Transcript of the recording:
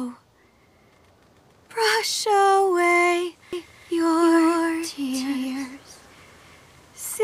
wash away your tears.